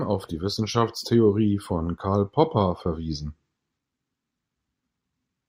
auf die Wissenschaftstheorie von Karl Popper verwiesen.